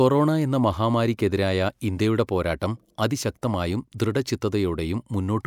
corona എന്ന മഹാമാരിക്കെതിരായ ഇന്ത്യയുടെ പോരാട്ടം അതിശക്തമായും ദൃഢചിത്തതയോടെയും മുന്നോട്ടു